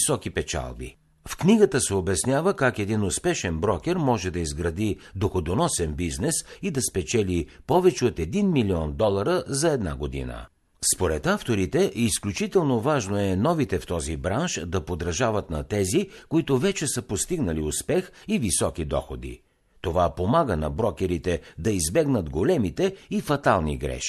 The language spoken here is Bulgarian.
високи печалби. В книгата се обяснява как един успешен брокер може да изгради доходоносен бизнес и да спечели повече от 1 милион долара за една година. Според авторите, изключително важно е новите в този бранш да подражават на тези, които вече са постигнали успех и високи доходи. Това помага на брокерите да избегнат големите и фатални грешки